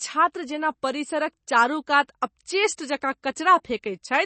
छात्र जेना परिसरक चारूकात अपचेष्ट जकाँ कचरा फेकैत छथि